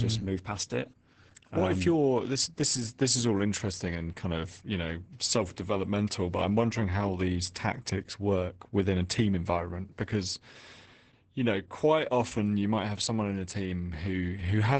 just move past it. What um, if you're this? This is this is all interesting and kind of you know self developmental, but I'm wondering how these tactics work within a team environment because you know quite often you might have someone in a team who who has